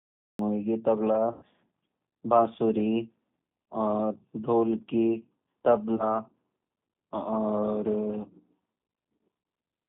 हारमोनियम होएगी तबला बासुरी और ढोलकी तबला और